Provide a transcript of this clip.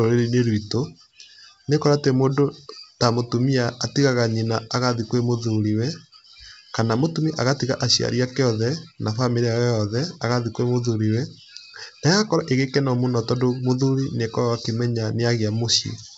rũrĩrĩ-inĩ rwitũ, nĩgũkorwo atĩ mũndũ ta mũtumia atigaga nyina agathiĩ kwĩ mũthuri we, kana mũtumia agatiga aciari ake othe na bamĩrĩ yake yothe agathiĩ kwĩ mũthuri we, na ĩgakorwo ĩgĩkeno mũno, tondũ mũthuri nĩakoragwo akĩmenya nĩagĩa mũciĩ.